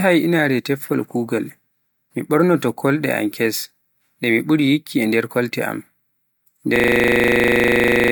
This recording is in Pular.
yahhay inaare teffol kuugal, mi mɓorna kolte am kes nɗe mi ɓuri yikki e nder kolte nden, nden